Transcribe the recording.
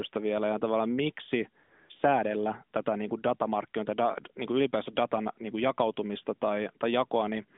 vielä ja tavallaan miksi säädellä tätä niin kuin datamarkkinoita, da, niin kuin ylipäänsä datan niin kuin jakautumista tai, tai jakoa, niin